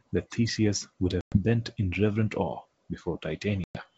that Theseus would have bent in reverent awe before Titania.